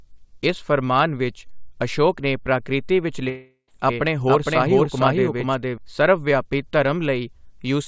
ਇਸ ਫ਼ਰਮਾਨ ਵਿੱਚ, ਅਸ਼ੋਕ ਨੇ ਪ੍ਰਾਕ੍ਰਿਤੀ ਵਿੱਚ ਆਪਣੇ ਹੋਰ ਸਾਹੀ ਹੁਕਮਾਂ ਦੇ ਵਿਚ ਸਰਵ ਵਿਆਪੀ 'ਧਰਮ' ਲਈ